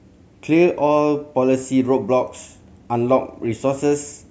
clear all policy roadblocks unlock resources